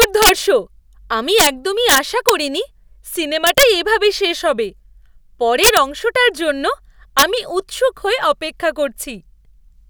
দুর্ধর্ষ! আমি একদমই আশা করিনি সিনেমাটা এভাবে শেষ হবে। পরের অংশটার জন্য আমি উৎসুক হয়ে অপেক্ষা করছি।